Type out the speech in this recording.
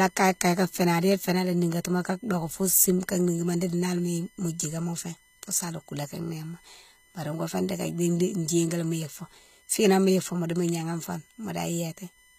kagne kagne fénan adé fénan alo nigatimo ka doké fou sime ka nigomo di nalé mo djikéma fé asala koulé ka némo. Bari wo fé di djihigui mo yike fo, finan mo yike fo mo di gnéghé fone modi ayéti